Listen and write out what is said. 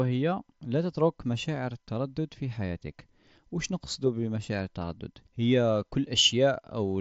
وهي لا تترك مشاعر التردد في حياتك وش نقصد بمشاعر التردد هي كل أشياء أو